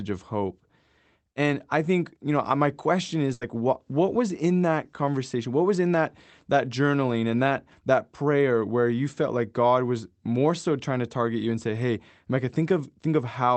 of hope and I think you know uh, my question is like what what was in that conversation? What was in that that journaling and that that prayer where you felt like God was more so trying to target you and say, "Hey, Micah, think of think of how,